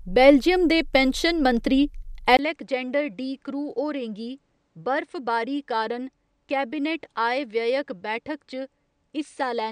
Belgium दे pension मंत्री Alexander De Croo होरें गी बर्फबारी कारण कैबिनेट आय व्ययक बैठक च हिस्सा